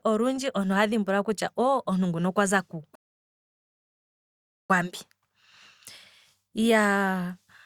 olundji, omuntu nguno oha dhimbulula kutya omuntu nguno okwaza kuukwambi, iyaa